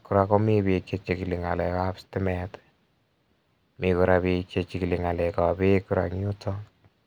kora komi biik che chigili ngalekab stimet. Mi kora biik che chigili ngalekab beek kora eng yutok.